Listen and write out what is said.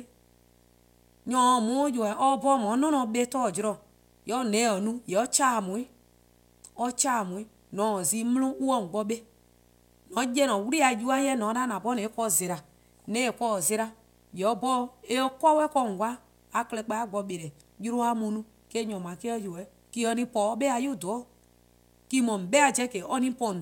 Nyor :or se on :ybeh or 'bhorn :on 'ye 'nior kpa glu-: zorn-:, :yee' :mor :on taa-eh no :yee' or 'kehleh :on 'weh, or 'kehleh :on 'weh :mor :on :taa zi 'mlon 'ye 'o :on ken :ne. :mor :on 'ye :an 'wli-eh :yu-beh:-a 'jeh :mor :on 'da :an 'bhorn :on 'ye-eh ken-dih zela:, :mor :on taa ken-dih zela: :yee' or 'bhorn eh 'ye 'kor 'de :on 'kwa, a klehkpeh a 'ye bo bele: 'yluh 'ye-a no eh-: nyor :dao' or ybeh, eh-: :korn dhih or-a' p[o or 'be-a 'yu :dhororn', :eh-: :korn dhih 'de :on 'be-a 'jeh :ke or-a' po :on